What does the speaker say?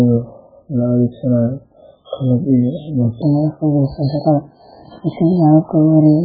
iyadoo la adeegsanayo qalab iyo makiinado fududeeya shaqada. Mid ka mid ah hababka ugu horreeya